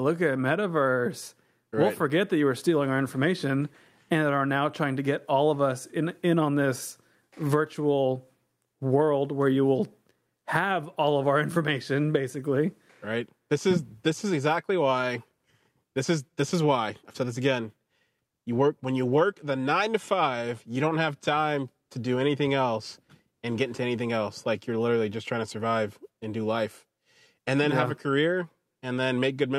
look at metaverse. Right. We'll forget that you were stealing our information and that are now trying to get all of us in, in on this virtual world where you will have all of our information basically right this is this is exactly why this is this is why i've said this again you work when you work the nine to five you don't have time to do anything else and get into anything else like you're literally just trying to survive and do life and then yeah. have a career and then make good